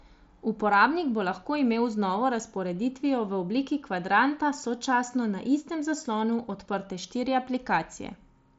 Uporabnik bo lahko imel z novo razporeditvijo v obliki kvadranta sočasno na istem zaslonu odprte štiri aplikacije.